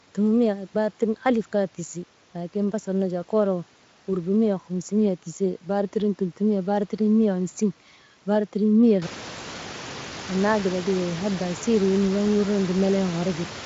tumumiya bar tindri tiŋ alif kaa tisi laakin basal jaa koorogu urbuumiya, humsumiya tisi bar tindrin tultumiya, bar tindrin miya hamsin, bar tindrin miya, annaa tika ti wey hadaa siyir wenii waŋ wirnun ti melen warki.